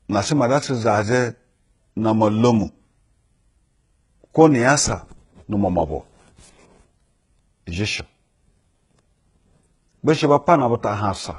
Na she maa zha she zhajɛ no mo lomu, kowo bu unyasa nu mwamwa bwa o. I zhɛ she o be she ba pana butu ahansa